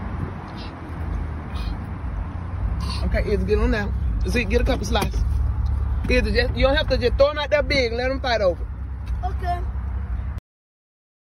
right is get on down. See, get a couple slices. Either just, you don't have to just throw them out that big and let them fight over. Okay.